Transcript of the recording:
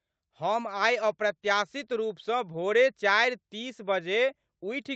हम आइ अप्रत्याशित रूपसँ भोरे चारि तीस बजे उठि